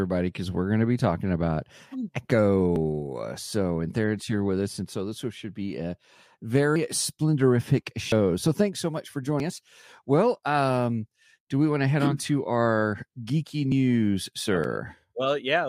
everybody, because we're going to be talking about hmm. Echo. So, and Theron's here with us. And so this should be a very splendorific show. So thanks so much for joining us. Well, um, do we want to head on to our geeky news, sir? Well, yeah,